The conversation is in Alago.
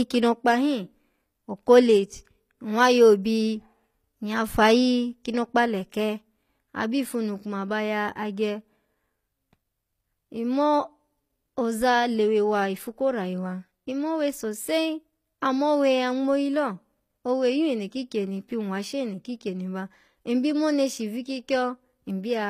kinokpa hin oi college nwwa yo obi, nyya fayi kinokpa leke abifu nu kuma ba ya, agye nmo oza lewewa ifu ko rayuwa, nmowe sosai amma owe ya ngmoyi lo owe yim eno kikyeni pin washe eno kikyeni ma nbi moneshi vikyikyo, nbiya